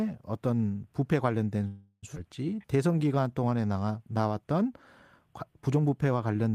어떤 부패 관련된 수사랄지 대선 기간 동안에 나, 나왔던 부정부패와 관련된